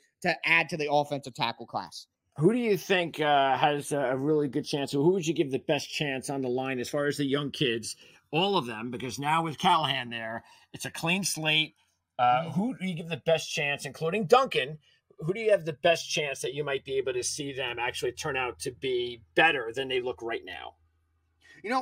to add to the offensive tackle class. Who do you think uh, has a really good chance? Who would you give the best chance on the line as far as the young kids? All of them, because now with Callahan there, it's a clean slate. Uh, mm-hmm. Who do you give the best chance, including Duncan? Who do you have the best chance that you might be able to see them actually turn out to be better than they look right now? You know,